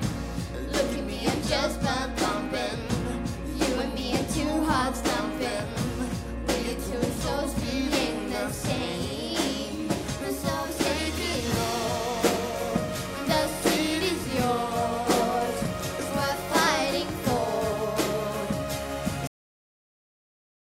Look at me, I'm just